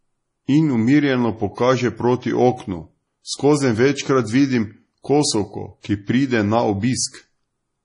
In umirjeno pokaže proti oknu: 'Skozenj večkrat vidim kosovko, ki pride na obisk.